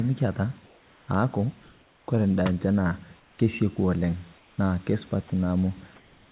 ninchee asekuu